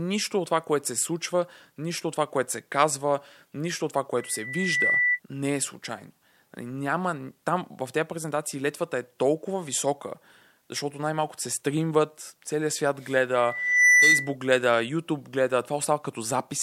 Нищо от това, което се случва, нищо от това, което се казва, нищо от това, което се вижда, не е случайно. Нали, няма, там в тези презентации летвата е толкова висока, защото най-малко се стримват, целият свят гледа, Фейсбук гледа, Ютуб гледа, това остава като запис.